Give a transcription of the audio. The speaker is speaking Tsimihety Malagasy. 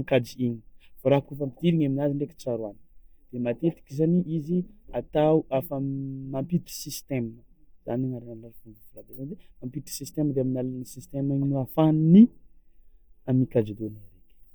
mikajy igny fao raha kaofa ampidirigny aminazy ndraiky tsaraoany de matetiky zany izy atao afa mampiditry sistema zany ny agnaran'ny rahabe zany de mampiditry sistema de amin'ny alalan'ny sistema igny no afahafan'ny a mikajy données araiky.